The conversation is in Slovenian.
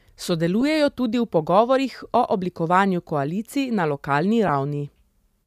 Sodelujejo tudi v pogovorih o oblikovanju koalicij na lokalni ravni.